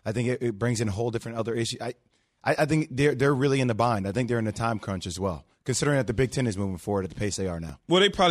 I think it, it brings in a whole different other issue. I, I, I, think they're, they're really in the bind. I think they're in a time crunch as well, considering that the Big Ten is moving forward at the pace they are now. Well, they probably